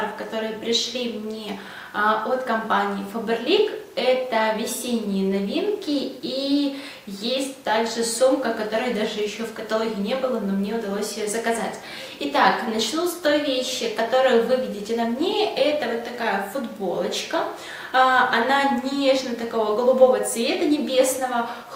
которые пришли мне а, от компании Faberlic. Это весенние новинки и есть также сумка, которой даже еще в каталоге не было, но мне удалось ее заказать. Итак, начну с той вещи, которую вы видите на мне. Это вот такая футболочка. Футболочка а, она нежно такого голубого цвета, небесного,